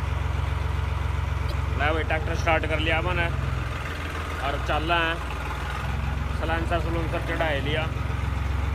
tractor start कर लिया मैंने और चल रहा है सलेंसर सलूंसर चढ़ाए लिया